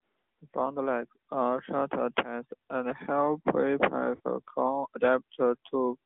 The front legs are shortest and have preapical claws adapted to